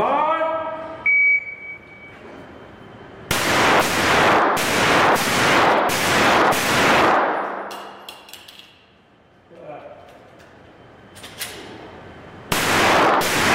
by.